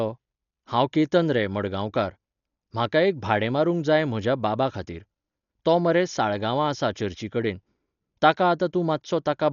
हांव केतन रे, मडगांवकार. म्हाका एक भाडें मारूंक जाय म्हज्या बाबा खातीर. तो मरे साळगांवां आसा चर्चीकडेन. ताका आतां तूं मातसो ताका